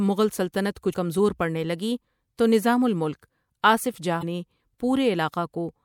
مغل سلطنت کچھ کمزور پڑنے لگی تو نطام الملک آصف جاہ نے پورے علاقہ کو